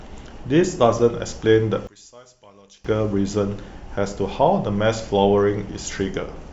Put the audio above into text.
this doesn't explain the precise biological reason as to how the mass flowering is triggered